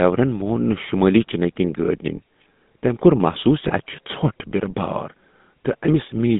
ڈرایورن مون نہٕ شمٲلی چننے کن گٲڑ ننۍ۔ تٔمۍ کوٚر محسوس اتہ چھ ژھۄٹھ، برٕ بار، تہٕ أمس میج